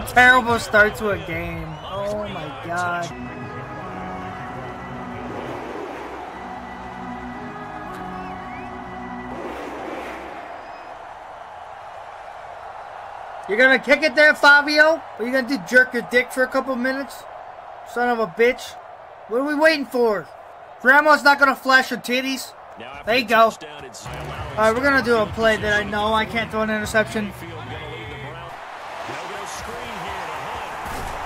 terrible start to a game. Oh my god. You're gonna kick it there, Fabio? Are you gonna do jerk your dick for a couple minutes? Son of a bitch. What are we waiting for? Grandma's not gonna flash her titties? There you go. Alright, we're going to do a play that I know I can't throw an interception.